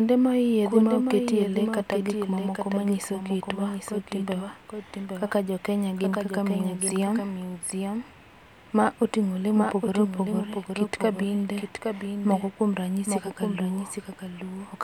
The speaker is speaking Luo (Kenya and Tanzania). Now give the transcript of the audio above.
Kuonde moyiedhe ma oketie lee kata gik mamoko manyiso kitwa gi timbewa kaka jo Kenya gin kaka museum motingo lee mopogore opogore, kit kabinde moko kuom ranyisi kaka luo